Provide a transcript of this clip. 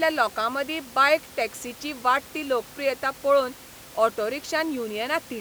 लोकांमदीं बायक टॅक्सीची वाडटी लोकप्रियता पळोवन ऑटो रिक्षा युनियनां